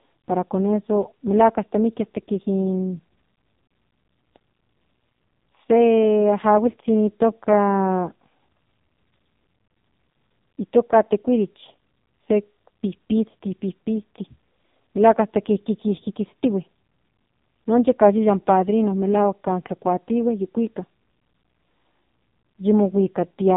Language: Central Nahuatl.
Para kon eso melahuak hasta mieke se ajuahilzhin itoka itoka tekuirich se pipishti melahua hasta pipilistihue non yeka yuya in padrino melahuak yi kuatihue yi kuika yi mohuikatia